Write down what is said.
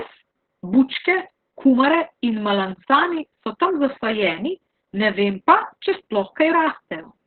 bučke, kumare in malancani so tam zasajeni, ne vem pa, če sploh kaj rastejo.